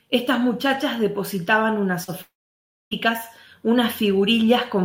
Estas muchachas depositaban una ofrendas típicas, unas figurillas con